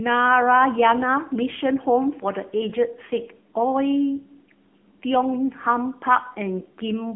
Narayana Mission Home for The Aged Sick Oei Tiong Ham Park and Kim